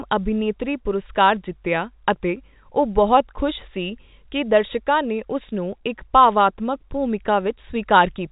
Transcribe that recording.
ਅਭਿਨੇਤਰੀ ਪੁਰਸਕਾਰ ਜਿੱਤਿਆ ਅਤੇ ਉਹ ਬਹੁਤ ਖ਼ੁਸ਼ ਸੀ ਕਿ ਦਰਸ਼ਕਾਂ ਨੇ ਉਸ ਨੂੰ ਇੱਕ ਭਾਵਨਾਤਮਕ ਭੂਮਿਕਾ ਵਿੱਚ ਸਵੀਕਾਰ